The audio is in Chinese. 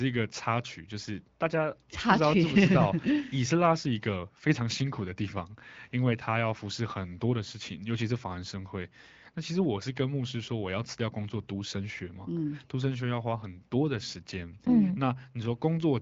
是一个插曲，就是大家不知道知不知道，伊 斯拉是一个非常辛苦的地方，因为他要服侍很多的事情，尤其是法恩盛会。那其实我是跟牧师说，我要辞掉工作读神学嘛？嗯，读神学要花很多的时间。嗯，那你说工作